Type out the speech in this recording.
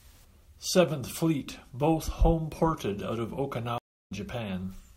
Seventh Fleet, both homeported out of Okinawa, Japan.